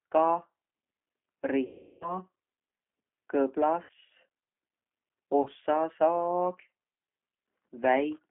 riha, kõblas, ossasaag, väits,